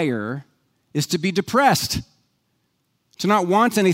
is to be depressed. To not want anything